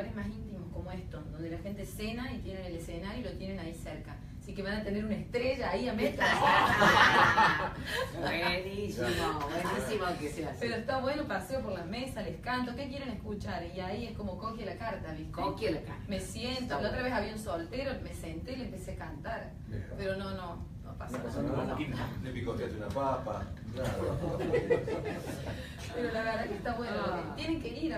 más íntimos como esto, donde la gente cena y tienen el escenario y lo tienen ahí cerca. Así que van a tener una estrella ahí a meta. buenísimo, buenísimo que sea Pero está bueno, paseo por la mesa, les canto, ¿qué quieren escuchar? Y ahí es como coge la carta, ¿viste? Coge la carta. Me siento, la otra vez había un soltero, me senté y le empecé a cantar. Pero no, no, no pasa nada. Le picoteaste una papa. Pero la verdad que está bueno. Ah. Tienen que ir a